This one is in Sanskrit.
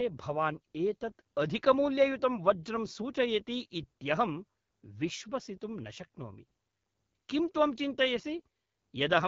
भवान् एतत् अधिकमूल्ययुतं वज्रं सूचयति इत्यहं विश्वसितुं न शक्नोमि। किं त्वं चिन्तयसि यदहं